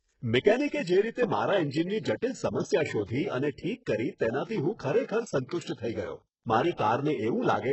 મિકેનિકે જે રીતે મારા એન્જિનની જટિલ સમસ્યા શોધી અને ઠીક કરી, તેનાથી હું ખરેખર સંતુષ્ટ થઈ ગયો, મારી કારને એવું લાગે